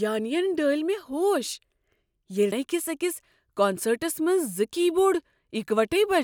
یانی ین ڈٲلۍ مےٚ ہوش ییٚلہ کس أکس کونسٲرٹس منٛز زٕ کی بورڈ یکوٹے